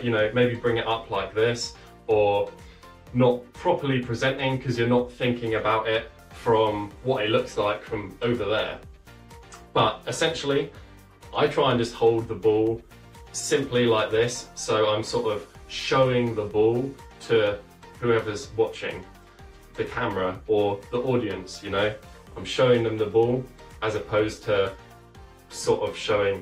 you know, maybe bring it up like this or not properly presenting because you're not thinking about it from what it looks like from over there. But essentially, I try and just hold the ball simply like this. So I'm sort of showing the ball to whoever's watching the camera or the audience, you know? I'm showing them the ball as opposed to sort of showing